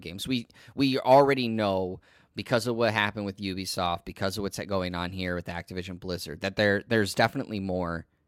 games. We we already know because of what happened with Ubisoft, because of what's going on here with Activision Blizzard, that there there's definitely more